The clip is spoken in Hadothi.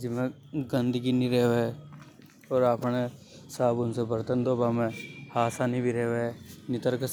जीमे गंदगी नि रेवे। ओर आफ़न ये साबुन से बर्तन धोबा में आसानी भी रेवे।